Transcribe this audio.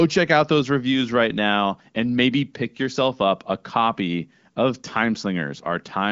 check out those reviews right now and maybe pick yourself up a copy of Time Slingers, our time